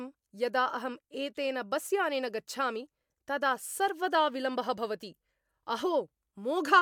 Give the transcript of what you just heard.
यदा अहं एतेन बस्यानेन गच्छामि, तदा सर्वदा विलम्बः भवति, अहो मोघावहम्!